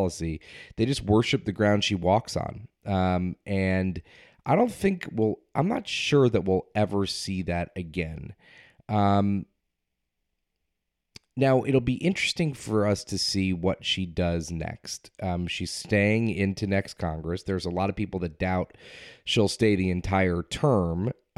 policy, they just worship the ground she walks on. Um, and I don't think we'll, I'm not sure that we'll ever see that again. Um, now, it'll be interesting for us to see what she does next. Um, she's staying into next Congress. There's a lot of people that doubt she'll stay the entire term.